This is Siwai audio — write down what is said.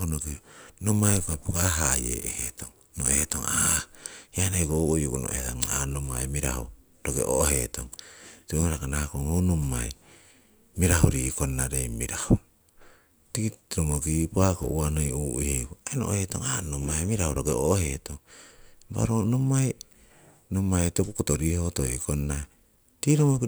nommai kikoh hayeihetong. Noheto ah. hiya noiko huhyuku no'hetong ah nommai mirahu roki ohetong, tiwongoriko nahakong ho nammai mirahu rih konnarei mirahu. romoki pako uwa yii uheiku aii nonheton ah ong nommai mirahu. Roki o'heton. impah ro nommai toku koto rihotoi konnah tiki romoki